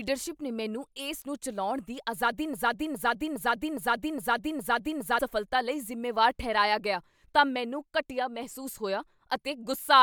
leadership ਨੇ ਮੈਨੂੰ ਇਸ ਨੂੰ ਚੱਲਾਉਣ ਦੀ ਆਜ਼ਾਦੀ ਨਹੀਂ ਅਸਫ਼ਲਤਾ ਲਈ ਜ਼ਿੰਮੇਵਾਰ ਠਹਿਰਾਇਆ ਗਿਆ ਤਾਂ ਮੈਨੂੰ ਘਟੀਆ ਮਹਿਸੂਸ ਹੋਇਆ ਅਤੇ ਗੁੱਸਾ